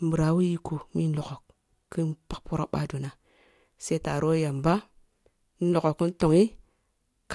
nbira who ko mun logho kin pag poroh ъahdo na sai taro who yamba nlogho kin ntongh’i